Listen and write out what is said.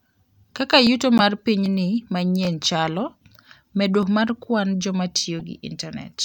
Kaka Yuto mar Pinyni Manyien Chalo: Medruok mar kwan joma tiyo gi Intanet.